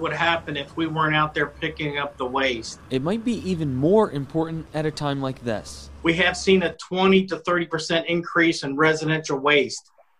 would happen if we weren't out there picking up the waste. It might be even more important at a time like this. We have seen a 20 to 30% increase in residential waste